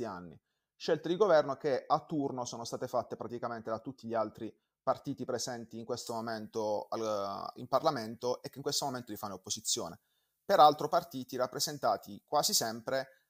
anni. Scelte di governo che a turno sono state fatte praticamente da tutti gli altri partiti presenti in questo momento in Parlamento e che in questo momento li fanno opposizione peraltro partiti rappresentati quasi sempre